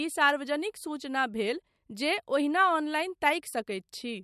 ई सार्वजनिक सूचना भेल जे ओहिना ऑनलाइन ताकि सकैत छी।